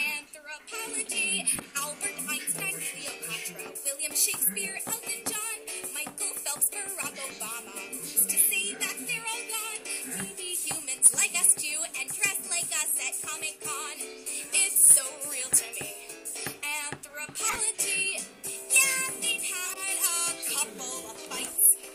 apology. Albert Einstein, Cleopatra, William Shakespeare, Elton John, Michael Phelps, Barack Obama. Who's to say that they're all gone? Maybe humans like us too and dress like us at Comic Con. It's so real to me. Anthropology.